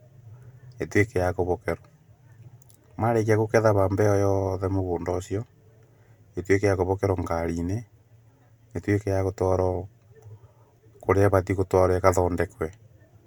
ĩtuĩke ya gũbokerwo. Marĩkia kũgetha bamba ĩo yothe mũgũnda ũcio, ĩtuĩke ya gũbokerwo ngari-inĩ, ĩtuĩke ya gũtwarwo kũrĩa ĩbatiĩ gũtwarwo ĩgathondekwe,